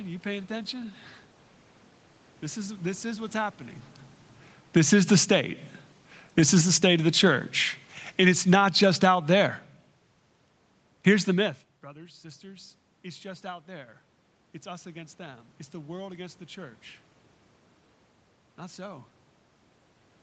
you paying attention? This is, this is what's happening. This is the state. This is the state of the church. And it's not just out there. Here's the myth, brothers, sisters it's just out there. It's us against them, it's the world against the church. Not so.